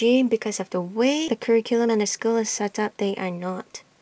because of the way the curriculum and the school is set up they are not